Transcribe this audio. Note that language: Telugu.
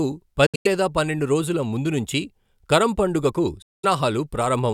పది లేదా పన్నెండు రోజుల ముందునుంచి కరం పండుగకు సన్నాహాలు ప్రారంభమవుతాయి.